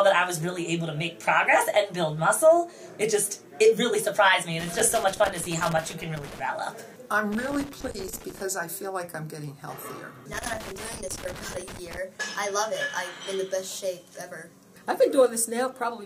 that I was really able to make progress and build muscle, it just, it really surprised me. And it's just so much fun to see how much you can really develop. I'm really pleased because I feel like I'm getting healthier. Now that I've been doing this for about a year, I love it. I'm in the best shape ever. I've been doing this now probably